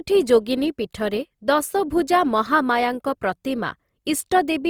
ଯୋଗିନୀ ପୀଠରେ ଦଶଭୁଜା ମହାମାୟାଙ୍କ ପ୍ରତିମା ଇଷ୍ଟଦେବୀ